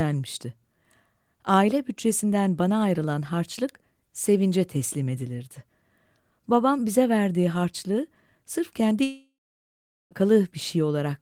yükselmişti aile bütçesinden bana ayrılan harçlık sevince teslim edilirdi. Babam bize verdiği harçlığı sırf kendi alakalı bir şey olarak